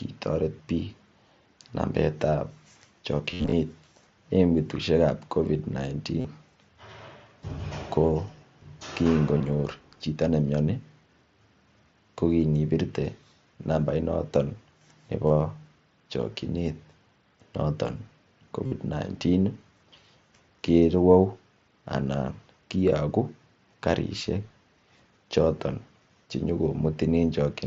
Kitoret bik nambetab chokyinet en betusiek ab covid 19 ko kinyor chito ne mioni ko kin ibirte kwo nambainato nebo chokyinet noton covid 19 ii kerwou anan kiyogu karisiek choton Che nyo komutin en chokyinet